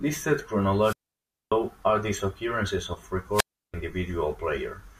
Listed chronologically below are these occurrences of recorded individual prayer.